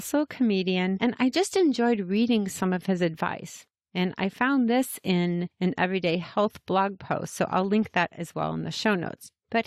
also a comedian. And I just enjoyed reading some of his advice. And I found this in an Everyday Health blog post. So I'll link that as well in the show notes. But